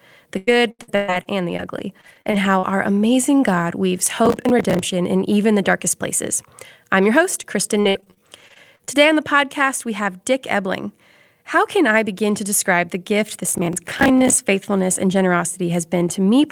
the good, the bad, and the ugly, and how our amazing God weaves hope and redemption in even the darkest places. I'm your host, Kristen Newt. Today on the podcast, we have Dick Ebling. How can I begin to describe the gift this man's kindness, faithfulness, and generosity has been to me